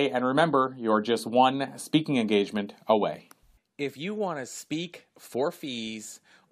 and remember, you're just one speaking engagement away. If you want to speak for fees,